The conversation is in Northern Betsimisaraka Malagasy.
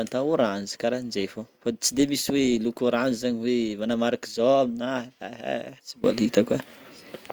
Fanta orange karahakarahaninje fô tsy de misy loko orange zany hoe manamarika zô aminay, ehe tsy de mbôla hitako e.